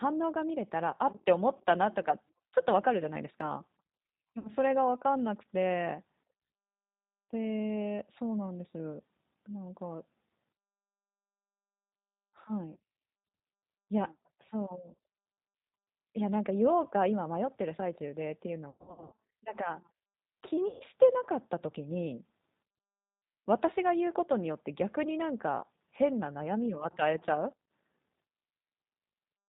反応が見れたら、あって思ったなとか、ちょっとわかるじゃないですか。でそれがわかんなくて、で、そうなんです。なんか、はい。いや、そう。いや、なんか言おうか、今迷ってる最中でっていうのも、なんか、気にしてなかった時に、私が言うことによって逆になんか変な悩みを与えちゃう。